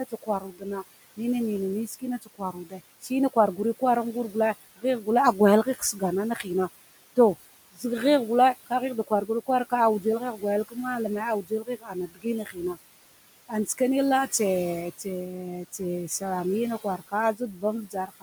thakwarwuefena, nine nine nire ske thakwurwuɗe, sline kwargur kurgh egurgule, ghegghu awajel guya ka sagarana lina to zaga gheh gul kagheghe da kwargure awajel gheghe gayel ka madime awujel ghehe dagina lina, abnsane la atsa tsa islamya ana kwarkagha, azudban usarhana